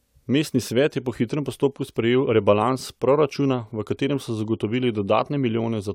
Mestni svet je po hitrem postopku sprejel rebalans proračuna, v katerem so zagotovili dodatne milijone za